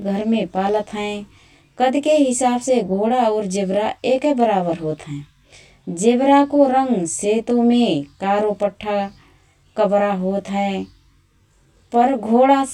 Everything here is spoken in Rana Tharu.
घरमे पालत हएँ । कदके हिसाबमे घोडा और जेब्रा एकए बराबर होत हएँ । जेब्राको रङ्ग सेतोमे कारो पठ्ठा कबरा होत हएँ पर घोडा